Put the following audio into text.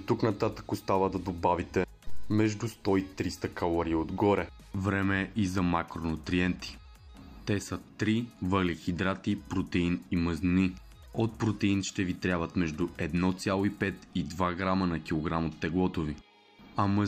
И тук нататък остава да добавите между 100 и 300 калории отгоре. Време е и за макронутриенти. Те са 3 валихидрати, протеин и мъзни. От протеин ще ви трябват между 1,5 и 2 грама на килограм от теглото ви а